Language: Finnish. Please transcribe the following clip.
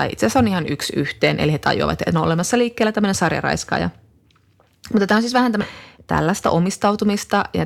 tai itse asiassa on ihan yksi yhteen. Eli he tajuavat, että on no, olemassa liikkeellä tämmöinen sarjaraiskaaja. Mutta tämä on siis vähän tämmöinen tällaista omistautumista ja